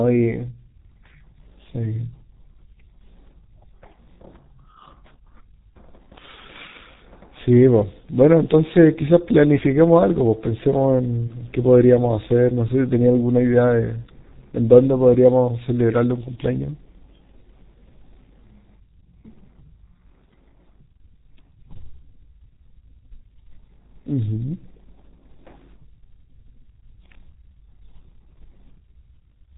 y... Sí. Sí, pues. Bueno, entonces quizás planifiquemos algo, pues pensemos en qué podríamos hacer. No sé si tenía alguna idea de en dónde podríamos celebrarle un cumpleaños. Ujú.